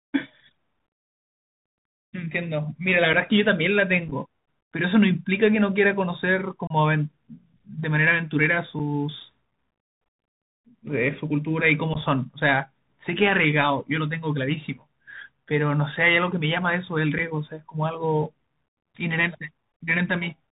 No entiendo. Mira, la verdad es que yo también la tengo, pero eso no implica que no quiera conocer como aven- de manera aventurera sus, eh, su cultura y cómo son. O sea, sé que es arriesgado, yo lo tengo clarísimo, pero no sé, hay algo que me llama de eso, del riesgo, o sea, es como algo inherente, inherente a mí,